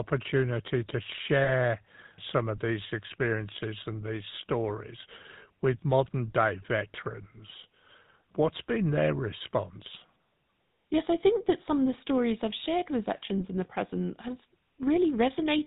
opportunity to share some of these experiences and these stories with modern day veterans. What's been their response? Yes, I think that some of the stories I've shared with veterans in the present have really resonated